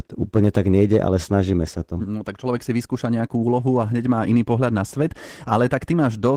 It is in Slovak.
úplne tak nejde, ale snažíme sa to. No tak človek si vyskúša nejakú úlohu a hneď má iný pohľad na svet, ale tak ty máš dosť